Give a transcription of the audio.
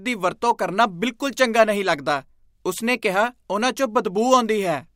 ਦੀ ਵਰਤੋਂ ਕਰਨਾ ਬਿਲਕੁਲ ਚੰਗਾ ਨਹੀਂ ਲੱਗਦਾ, ਉਸਨੇ ਕਿਹਾ, "ਉਨ੍ਹਾਂ 'ਚੋਂ ਬਦਬੂ ਆਉਂਦੀ ਹੈ"